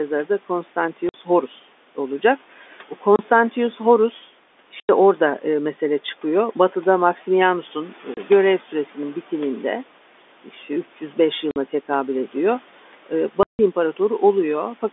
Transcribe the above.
Sezar'ı da Konstantius Horus olacak. O Konstantius Horus işte orada e, mesele çıkıyor. Batı'da Maximianus'un görev süresinin bitiminde işte 305 yılına tekabül ediyor. Batı imparatoru oluyor